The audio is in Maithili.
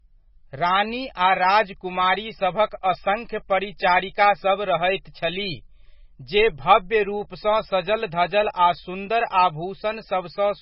रानी आ राजकुमारीसभक असङ्ख्य परिचारिकासभ रहैत छलीह जे भव्य रूपसँ सजल धजल आ सुन्दर आभूषणसभसँ